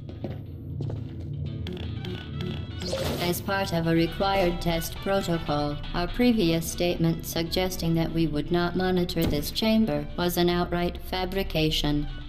As part of a required test protocol, our previous statement suggesting that we would not monitor this chamber was an outright fabrication.